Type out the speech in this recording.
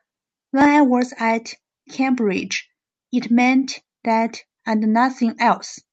When I was at Cambridge it meant that and nothing else.